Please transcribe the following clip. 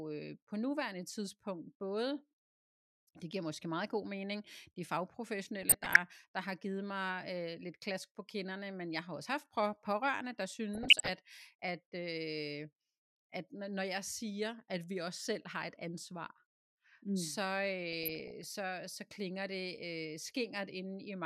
øh, på nuværende tidspunkt både det giver måske meget god mening. De fagprofessionelle, der, der har givet mig øh, lidt klask på kinderne, men jeg har også haft pårørende, der synes, at, at, øh, at når jeg siger, at vi også selv har et ansvar, mm. så, øh, så, så klinger det øh, skingert inde i